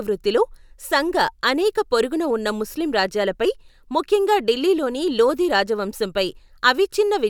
వృత్తిలో, సంగ అనేక పొరుగున ఉన్న ముస్లిం రాజ్యాలపై, ముఖ్యంగా ఢిల్లీలోని లోధి రాజవంశంపై అవిచ్చిన్న